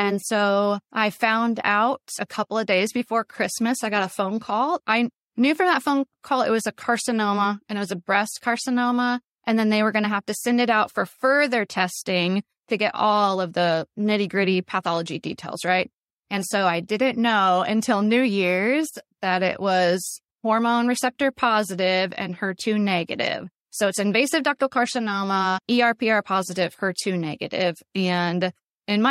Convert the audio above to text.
And so I found out a couple of days before Christmas, I got a phone call. I knew from that phone call it was a carcinoma mm-hmm. and it was a breast carcinoma. And then they were going to have to send it out for further testing to get all of the nitty gritty pathology details, right? And so I didn't know until New Year's that it was hormone receptor positive and HER2 negative. So it's invasive ductal carcinoma, ERPR positive, HER2 negative. And in